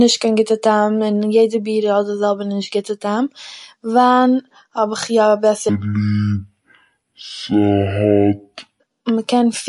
נישט קיין גוטע טעם, און יעדע ביר האט די זעלבע נישט גוטע טעם, וויין האב איך יא בעסער ליב, ס'האט- מ'קען